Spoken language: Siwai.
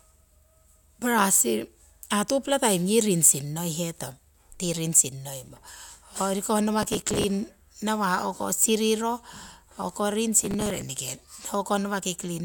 ngi yi rinsing ngoihetong, ti rinsing noimo. Hoiri koh nawaki clean nawah siriro rinsing noiro eneke hoko nawaki clean